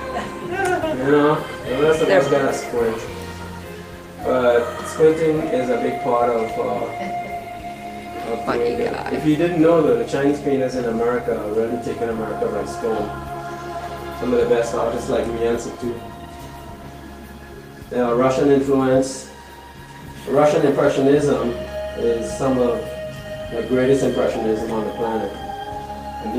You know? The rest of they're us gotta squint. But squinting is a big part of, uh, of Funny guy. If you didn't know though, the Chinese painters in America are really taking America by storm. Some of the best artists like Mianzi too. There are Russian influence. Russian Impressionism is some of the greatest impressionism on the planet. And